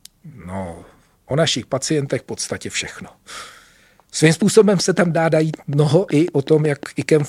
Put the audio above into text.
No, o našich pacientech v podstatě všechno. Svým způsobem se tam dá najít mnoho i o tom, jak IKEM